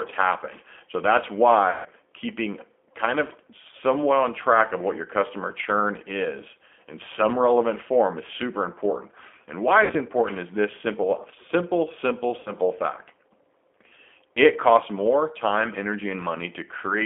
it's happened so that's why keeping kind of somewhat on track of what your customer churn is in some relevant form is super important. And why important is this simple, simple, simple, simple fact. It costs more time, energy, and money to create